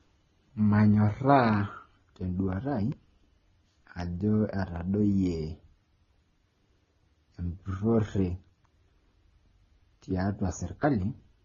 Mmanyoraa te n`duata ai ajo etadoyie empurorre tiarua sirkali